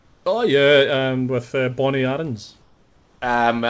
Oh yeah, um, with uh, Bonnie Aarons. Um,